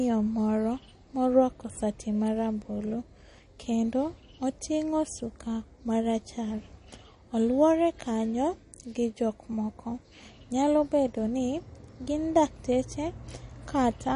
miyo moro moruako sati marambulu, kendo oting'o suka marachar. Oluore kanyo gi jokmoko nyalo bedoni gin dakteche kata